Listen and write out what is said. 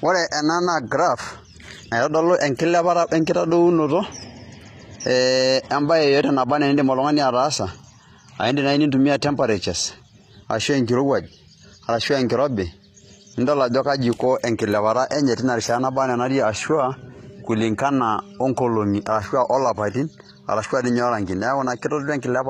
Ore ena naa graph naitodolu enkilepata we nkitadounoto embae yeyote nabaa nee enindim oltung'ani ataasa. A indim nai nintumia temperatures ashu enkirowuaj, arashu enkirobi nidol ajo kaji iko enkilepata enye tina rishata naba naa natii ashu a kulingana o nkolong'i ashu a lapaitin arashu a ninye orangi, neeku naa kitadolu enkilepata